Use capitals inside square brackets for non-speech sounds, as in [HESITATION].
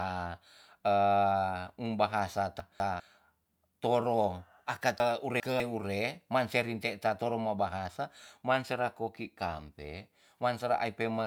[HESITATION] um bahasa ta toro akat ke ure ure man se rinte ta toro mo bahasa man sera koki kampe. man sera ai pe